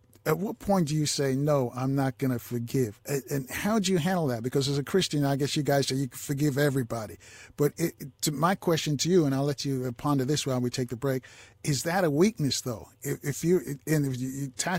at what point do you say no i'm not going to forgive and how do you handle that because as a christian i guess you guys say you can forgive everybody but it, my question to you and i'll let you ponder this while we take the break is that a weakness though? If, if you and if you,